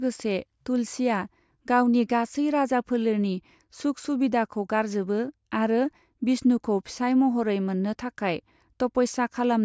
लोगोसे, तुलसीआ गावनि गासै राजाफेलेरनि सुख सुबिदाखौ गारजोबो आरो बिष्णुखौ फिसाइ महरै मोननो थाखाय तपस्या खालामनो